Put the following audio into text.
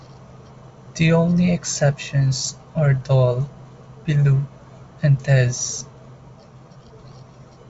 The only exceptions are "Dhol", "Billu" and "Tezz".